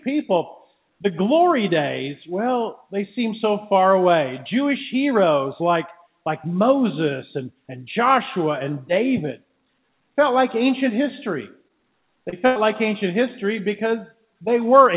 people, the glory days, well, they seem so far away. Jewish heroes like, like Moses and, and Joshua and David felt like ancient history. They felt like ancient history because they were